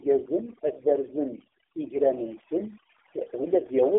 yergazen berzen igran-nsen uqbel ad d-yaweḍ